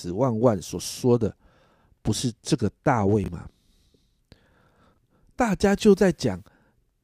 万万。所说的不是这个大卫吗？大家就在讲，